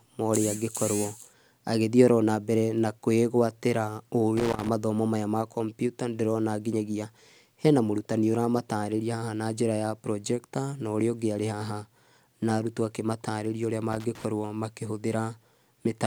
ũrĩa angĩkorwo agĩthii ona mbere na kwĩgwatĩra ũgĩ wa mathomo maya ma kompyuta na ndĩrona nginyagia hena mũrutani ũramatarĩria haha na njĩra ya projector na ũrĩa ũngĩ arĩ haha na arutwo akĩmatarĩria ũrĩa mangĩkorwo makĩhũthĩra mĩtambo